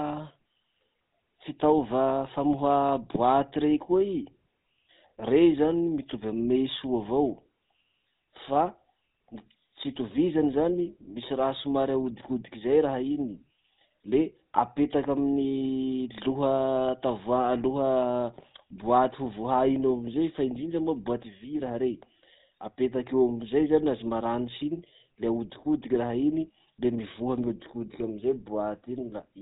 fitaova famohà boaty rey koa i, rey zany mitovy amy meso io avao, fa ny tsy itovizany zany, misy raha somary ahodikodiky zay raha iny, le apetaky amin'ny loha tavoa- loha boaty ho vohà iny eo amizay fa indrindra moa boaty vy raha rey. Apetaky eo amizay zany azy maranitsy iny, le ahodikodiky raha iny, le mivoha mihodikodiky eo amizay boaty iny la